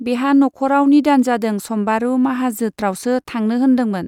बेहा न'खराव निदान जादों सम्बारू माहाजोत्रावसो थांनो होन्दोंमोन.